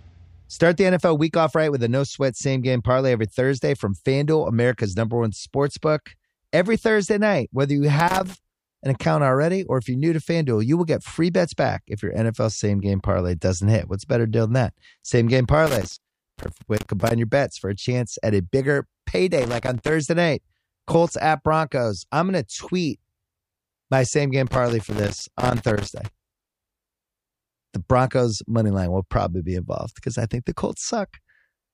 Start the NFL week off right with a no sweat same game parlay every Thursday from FanDuel, America's number one sports book. Every Thursday night, whether you have an account already or if you're new to FanDuel, you will get free bets back if your NFL same game parlay doesn't hit. What's better deal than that? Same game parlays. Perfect way to combine your bets for a chance at a bigger payday like on Thursday night. Colts at Broncos. I'm going to tweet my same game parlay for this on Thursday the Broncos money line will probably be involved because I think the Colts suck.